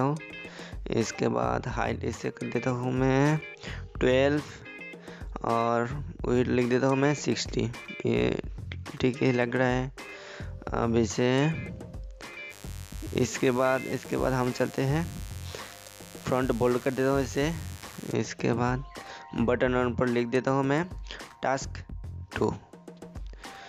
हूँ इसके बाद हाइट ऐसे कर देता हूँ मैं ट्वेल्व और वेट लिख देता हूँ मैं सिक्सटी ये ठीक ही लग रहा है अब इसे इसके बाद इसके बाद हम चलते हैं फ्रंट बोल्ड कर देता हूँ इसे इसके बाद बटन ऑन पर लिख देता हूँ मैं टास्क टू तो